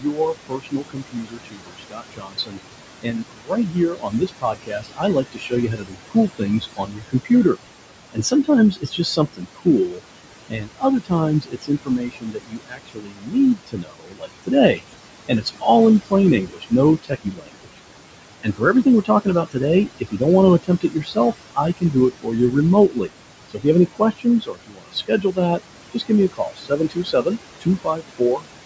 your personal computer tutor, Scott Johnson. And right here on this podcast, I like to show you how to do cool things on your computer. And sometimes it's just something cool, and other times it's information that you actually need to know, like today. And it's all in plain English, no techie language. And for everything we're talking about today, if you don't want to attempt it yourself, I can do it for you remotely. So if you have any questions or if you want to schedule that, just give me a call, 727 254